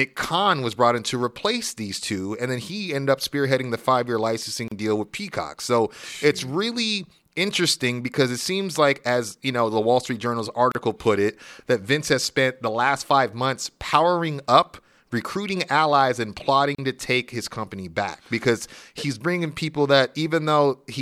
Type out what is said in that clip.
Nick Khan was brought in to replace these two, and then he ended up spearheading the five year licensing deal with Peacock. So Shoot. it's really interesting because it seems like as you know the wall street journal's article put it that vince has spent the last five months powering up recruiting allies and plotting to take his company back because he's bringing people that even though he